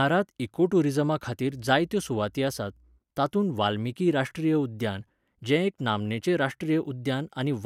बिहारांत इकोटूरिझमा खातीर जायत्यो सुवाती आसात, तातूंत वाल्मीकी राष्ट्रीय उद्यान, जें एक नामनेचें राश्ट्रीय उद्यान आनी